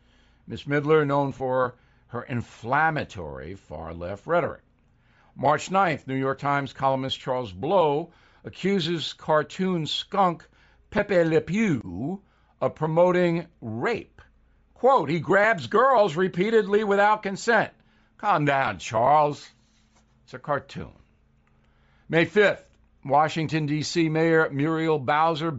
Ms. Midler, known for her inflammatory far left rhetoric. March 9th, New York Times columnist Charles Blow accuses cartoon skunk Pepe Le Pew of promoting rape. Quote, he grabs girls repeatedly without consent. Calm down, Charles. It's a cartoon. May 5th, Washington, D.C. Mayor Muriel Bowser